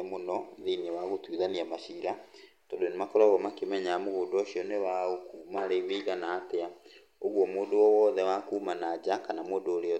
mũno thĩiniĩ wa gũtuĩrania maciira, tondũ nĩ makoragwo makĩmenya mũgũnda ũcio nĩ wa ũũ, kuuma rĩ, wĩigana atĩa. Ũguo mũndũ wothe wa kuuma nanja, kana mũndũ ũrĩa